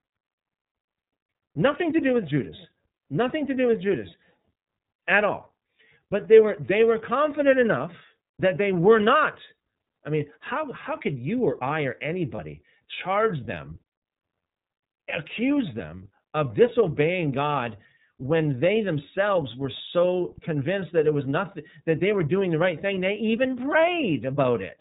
Nothing to do with Judas. Nothing to do with Judas at all. But they were they were confident enough that they were not. I mean, how how could you or I or anybody charge them, accuse them of disobeying God when they themselves were so convinced that it was nothing that they were doing the right thing, they even prayed about it.